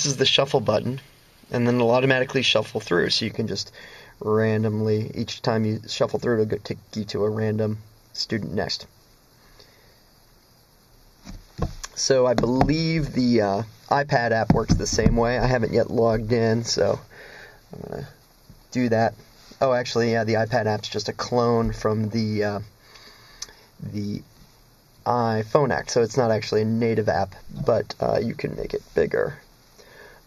is the Shuffle button, and then it'll automatically shuffle through. So you can just randomly each time you shuffle through, it'll take you to a random student next. So I believe the uh, iPad app works the same way. I haven't yet logged in, so I'm going to do that. Oh, actually, yeah, the iPad app's just a clone from the uh, the iPhone app, so it's not actually a native app, but uh, you can make it bigger